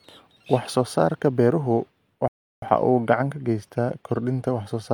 Wax soo saarka beeruhu waxa uu gacan ka geystaa kordhinta wax soo